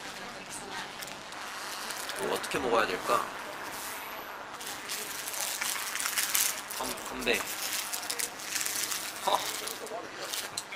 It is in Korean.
이거 어떻게 먹어야 될까? 건, 건배 허.